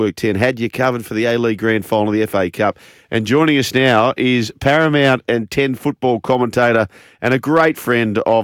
10 had you covered for the A League Grand Final, the FA Cup. And joining us now is Paramount and 10 football commentator and a great friend of